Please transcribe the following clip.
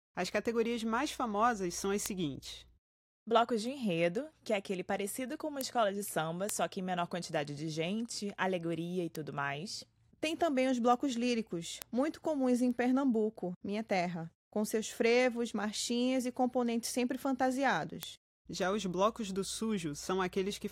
As categorias mais famosas são as seguintes: Blocos de enredo, que é aquele parecido com uma escola de samba, só que em menor quantidade de gente, alegoria e tudo mais. Tem também os blocos líricos, muito comuns em Pernambuco, minha terra com seus frevos, marchinhas e componentes sempre fantasiados. Já os blocos do sujo são aqueles que